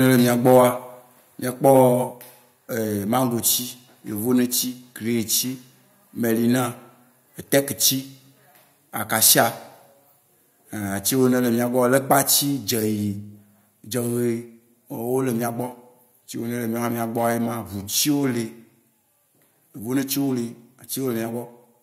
ne le mía gbɔa, míe kpɔ, mango tsi. yovone tsi, kini tsi, melina, tɛk tsi, acacia. atsi yio ne le mía gbɔa, lekpa tsi, dzeyi, dzewe, wó le mía gbɔ. Atsi yio ne le míawo hã mía gbɔa ye ma. Ʋutsi, wó li, yovone tsi wó li. Atsi wó le mía gbɔ.